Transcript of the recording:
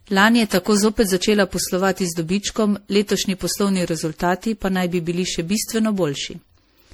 Lani je tako zopet začela poslovati z dobičkom, letošnji poslovni rezultati pa naj bi bili še bistveno boljši.